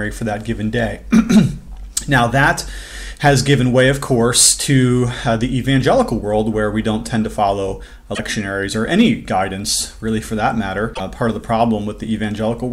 for that given day. now, that has given way, of course, to uh, the evangelical world where we don't tend to follow lectionaries or any guidance, really, for that matter. Uh, part of the problem with the evangelical